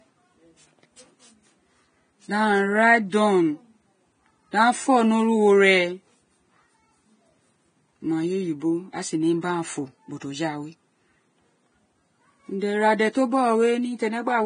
dí éè da fó ní orrgho re ọma eye we oyibo a si ka mo némí bí aghan fó bọtoja a we ira de tí o bọghọ we irade ní ira to bogh ne ní ténè gba